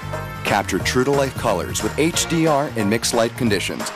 Capture true-to-life colors with HDR in mixed light conditions